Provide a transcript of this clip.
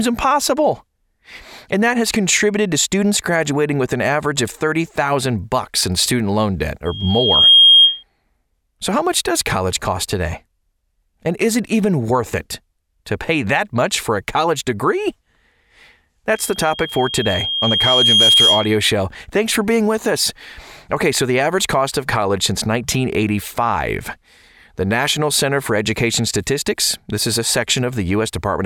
impossible. And that has contributed to students graduating with an average of 30,000 bucks in student loan debt or more. So how much does college cost today? And is it even worth it to pay that much for a college degree? That's the topic for today on the College Investor Audio Show. Thanks for being with us. Okay, so the average cost of college since 1985 the National Center for Education Statistics, this is a section of the U.S. Department